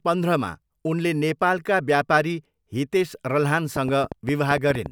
पन्ध्रमा उनले नेपालका व्यापारी हितेश रल्हानसँग विवाह गरिन्।